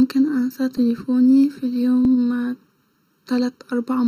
ممكن انسي تلفوني في اليوم تلات اربع